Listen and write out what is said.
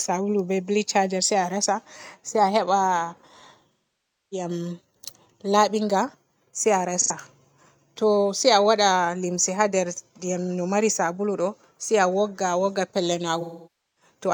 sabulu be blich haa nder se a resa se a heba ndiyam labinga se a resa. To se a wada limse haa nder ndiyam no mari sabulu ɗo se a wogga a wogga pellel me a to